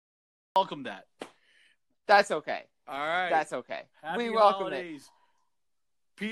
welcome that. That's okay. All right. That's okay. Happy we welcome holidays. it.